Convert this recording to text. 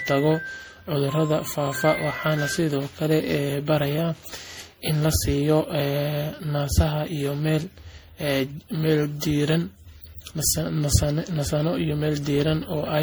hortago cudurrada faafa waxaan sidoo kale barayaa in la siiyo nasasho iyo meel diirran oo